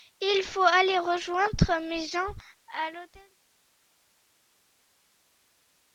Il faut aller rejoindre mes gens à l’hôtel de Christoval.